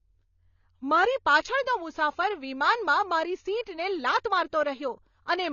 મારી પાછળનો મુસાફર વિમાનમાં મારી સીટને લાત મારતો રહ્યો અને તે